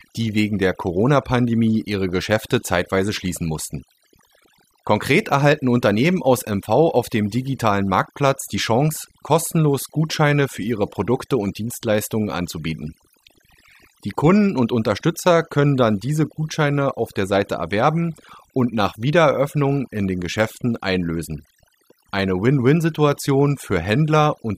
die wegen der Corona-Pandemie ihre Geschäfte zeitweise schließen mussten. Konkret erhalten Unternehmen aus MV auf dem digitalen Marktplatz die Chance, kostenlos Gutscheine für ihre Produkte und Dienstleistungen anzubieten. Die Kunden und Unterstützer können dann diese Gutscheine auf der Seite erwerben und nach Wiedereröffnung in den Geschäften einlösen. Eine Win-Win-Situation für Händler und